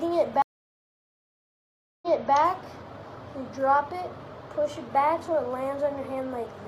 it back, you drop it, push it back so it lands on your hand like